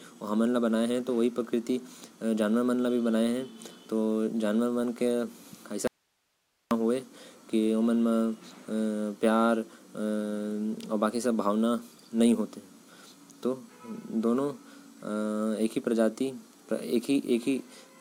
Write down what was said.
अंदर